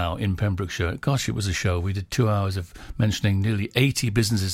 now in Pembrokeshire. Gosh, it was a show. We did two hours of mentioning nearly 80 businesses,